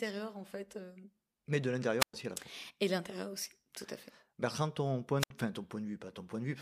l'extérieur en fait euh. mais de l'intérieur aussi à la fois et l'intérieur aussi tout à fait Bertrand ton point enfin ton point de vue pas ton point de vue parce